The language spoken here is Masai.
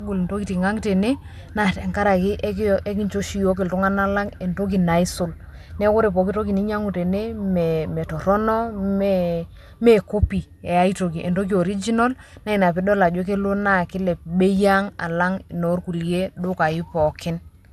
egol intokitin ang tene naa tenkaraki ekincho oshi iyiook iltunganak lang entoki naisul niaku ore entoki ninyiangu tene ime toron, imeee kopi eai toki entoki original naa ina pee idol ajo keilp bei ang alang inoorkulie dukayi pook